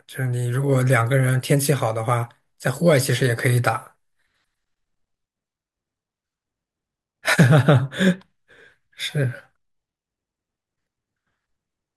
就是你如果两个人天气好的话，在户外其实也可以打。是，